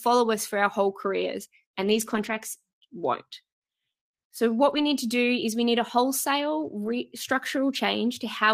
follow us for our whole careers, and these contracts won't. So, what we need to do is we need a wholesale re- structural change to how